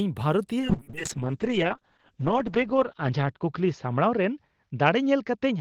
ᱤᱧ ᱵᱷᱟᱨᱚᱛᱤᱭᱟᱹ ᱵᱤᱫᱮᱥ ᱢᱚᱱᱛᱨᱤᱭᱟᱜ ᱱᱳᱴ ᱵᱮᱜᱚᱨ ᱟᱡᱷᱟᱴ ᱠᱩᱠᱞᱤ ᱥᱟᱢᱲᱟᱣ ᱨᱮᱱ ᱫᱟᱲᱮ ᱧᱮᱞ ᱠᱟᱛᱮᱧ